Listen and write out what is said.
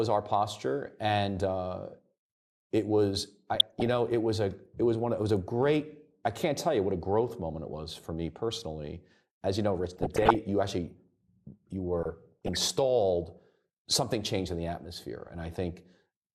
was our posture and uh, it was I you know it was a it was one it was a great I can't tell you what a growth moment it was for me personally. As you know, Rich, the day you actually you were installed, something changed in the atmosphere, and I think